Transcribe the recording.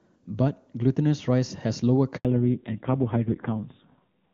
but glutinous rice has lower calorie and carbohydrate counts